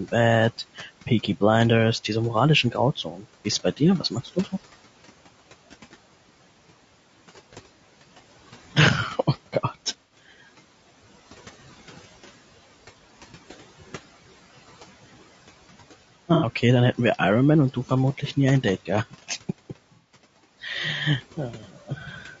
Bad, Peaky Blinders, diese moralischen Grauzonen. Wie ist bei dir? Was magst du so? Oh Gott. Na, okay, dann hätten wir Iron Man und du vermutlich nie ein Date gehabt. Äh,